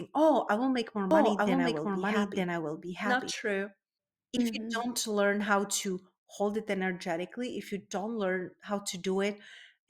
oh, I will make more money, then I will be happy. Not true. If mm-hmm. you don't learn how to hold it energetically, if you don't learn how to do it